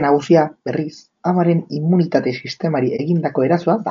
nagusia, berriz, amaren immunitate-sistemari egindako erasoa da.